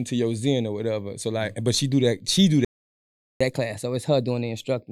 into your zen or whatever. So like, but she do that, she do that class. So it's her doing the instructing